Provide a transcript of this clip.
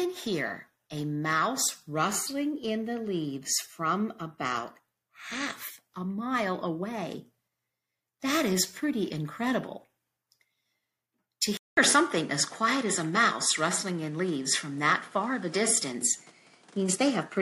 hear a mouse rustling in the leaves from about half a mile away. That is pretty incredible. To hear something as quiet as a mouse rustling in leaves from that far of a distance means they have pretty